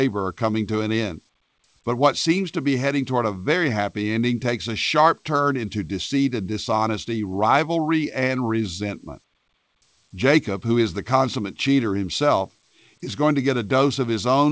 labor are coming to an end. But what seems to be heading toward a very happy ending takes a sharp turn into deceit and dishonesty, rivalry, and resentment. Jacob, who is the consummate cheater himself, is going to get a dose of his own